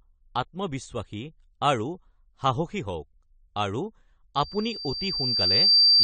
আত্মবিশ্বাসী, আৰু সাহসী হওক আৰু আপুনি অতি সোনকালে ইয়াৰ